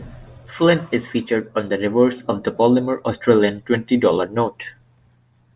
Flynn is featured on the reverse of the polymer Australian twenty-dollar note.